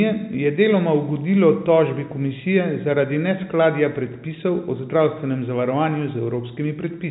je deloma ugodilo tožbi Komisije zaradi neskladja predpisov o zdravstvenem zavarovanju z evropskimi predpisi.